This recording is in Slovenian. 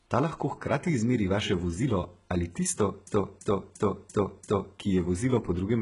Ta lahko hkrati izmeri vaše vozilo ali tisto, ki je vozilo po drugem